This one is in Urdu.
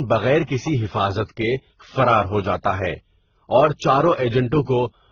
بغیر کسی حفاظت کے فرار ہوجاتا ہے، اور چاروں ایجنٹوں کو